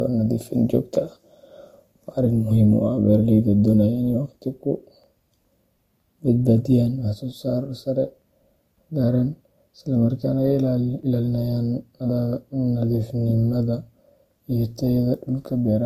nadiifin joogto ah waa arrin muhiim u ah beeraleyda doonaya inay waqti ku badbaadiyaan, wax-soo-saar sare gaaraan, isla markaana ay ilaalinayaan nadiifnimada iyo tayada dhulka beeraha.